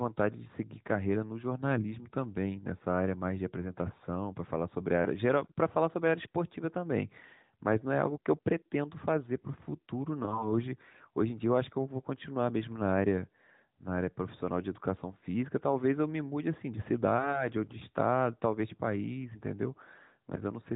vontade de seguir carreira no jornalismo também, nessa área mais de apresentação, para falar sobre a área geral, para falar sobre a área esportiva também. Mas não é algo que eu pretendo fazer para o futuro, não. Hoje, hoje em dia eu acho que eu vou continuar mesmo na área, na área profissional de educação física. Talvez eu me mude assim de cidade ou de estado, talvez de país, entendeu? Mas eu não sei